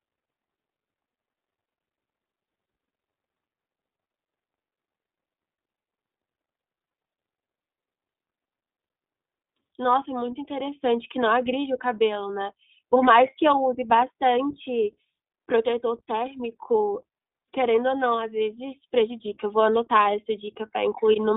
Nossa, muito interessante que não agride o cabelo, né? Por mais que eu use bastante protetor térmico, querendo ou não, às vezes prejudica. Eu vou anotar essa dica para incluir no